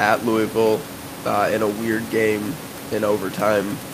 at Louisville uh, in a weird game in overtime